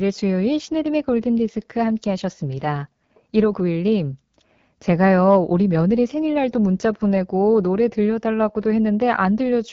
수요일 신혜림의 골든디스크 함께 하셨습니다. 1591님, 제가요, 우리 며느리 생일날도 문자 보내고 노래 들려달라고도 했는데 안 들려주고